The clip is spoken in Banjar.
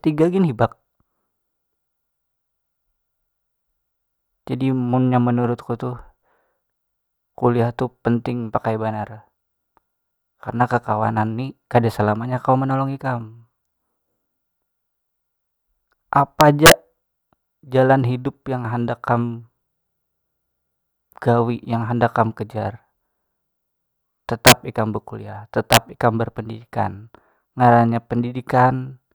tiga gin hibak, jadi munnya manurutku tuh kuliah tu penting pakai banar, karena kakawanan ni kada salamanya kawa menolongi kam apa ja jalan hidup yang handak kam gawi yang handak kam kejar tetap ikam berkuliah tetap ikam barpandidikan ngarannya pendidikan.